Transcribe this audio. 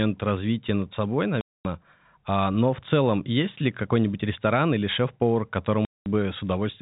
развития над собой, наверное, а, но в целом есть ли какой-нибудь ресторан или шеф-повар, к которому бы с удовольствием